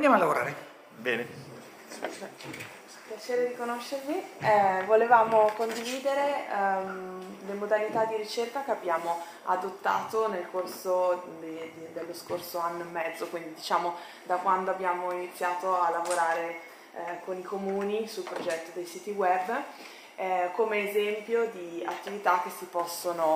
andiamo a lavorare. Bene. Piacere di conoscervi. Eh, volevamo condividere ehm, le modalità di ricerca che abbiamo adottato nel corso di, di, dello scorso anno e mezzo, quindi diciamo da quando abbiamo iniziato a lavorare eh, con i comuni sul progetto dei siti web eh, come esempio di attività che si possono